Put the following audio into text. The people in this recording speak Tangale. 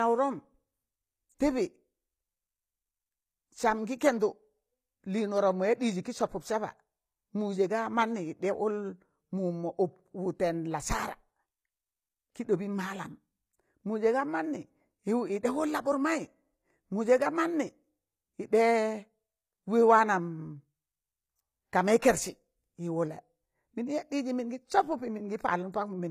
wụdom, tịbị sam gị kẹndụ lịịn wọrọp mọ ya ɗịịzị kị sọpụp saba, mụzẹ gaa mannị yịɗa wụl mum mọ ụp wụtẹn lassara, kị ɗọbị mallam mụzẹ gaa mannị yịdẹ wul la ɓurmai, muze ga manni yi ɗe we waanọm kamẹị kẹrsị yị wụlẹ, mịnị ya ɗịịzsị mịnị sọpụpị mịnị palụm pakmụ